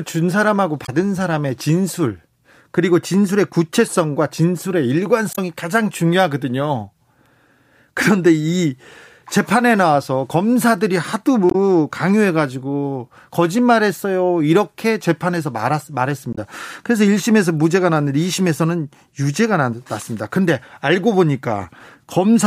준 사람하고 받은 사람의 진술 그리고 진술의 구체성과 진술의 일관성이 가장 중요하거든요. 그런데 이 재판에 나와서 검사들이 하도 뭐 강요해가지고 거짓말했어요. 이렇게 재판에서 말하, 말했습니다. 그래서 1심에서 무죄가 났는데 2심에서는 유죄가 났습니다. 근데 알고 보니까 검사들이